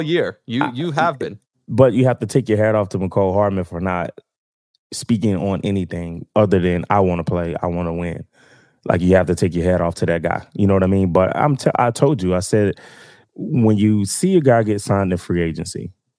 year. You I, you have been. But you have to take your hat off to Mecole Hardman for not speaking on anything other than I want to play, I want to win. Like you have to take your hat off to that guy. You know what I mean? But I'm t- I told you, I said when you see a guy get signed in free agency,